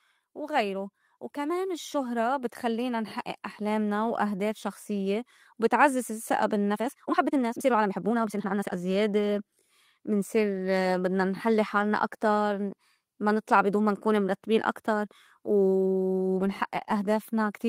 وغيرو، وكمان الشُّهرة بتخلّينا نحئّئ أحلامنا وأهداف شخصيّة، وبتعزّز السّئة بالنّفس، ومحبّة النّاس بصيرو العالم بي حبّونا وبصير نحن عنّا سئة زيادة منصير بدنا نحلّي حالنا أكتر، ما نطلع بدون ما نكون مرتبين أكتر، و منحئّئ أهدافنا